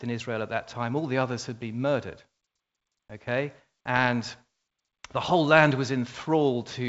in Israel at that time. All the others had been murdered. Okay? And the whole land was enthralled to